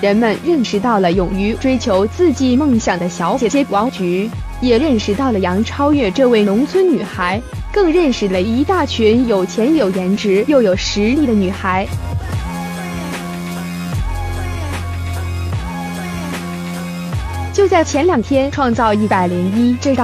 人们认识到了勇于追求自己梦想的小姐姐王菊，也认识到了杨超越这位农村女孩，更认识了一大群有钱、有颜值、又有实力的女孩。就在前两天，《创造一百零一》这